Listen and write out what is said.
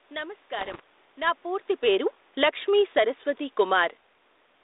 నమస్కారం, నా పూర్తి పేరు లక్ష్మీ సరస్వతీ కుమార్.